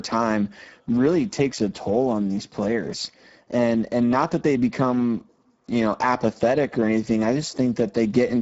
time really takes a toll on these players. And and not that they become, you know, apathetic or anything. I just think that they get into